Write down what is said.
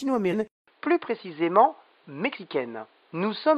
latino-américaine, plus précisément mexicaine. Nous sommes